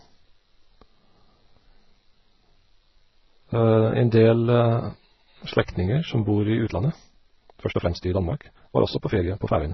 En del slektninger som bor i utlandet, først og fremst i Danmark, var også på ferie på Færøyene.